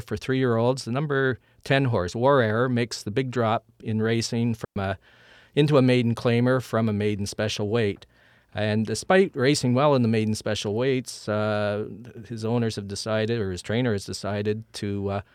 for three year olds. The number ten horse War Error makes the big drop in racing from a into a maiden claimer from a maiden special weight. And despite racing well in the maiden special weights, uh, his owners have decided, or his trainer has decided, to uh,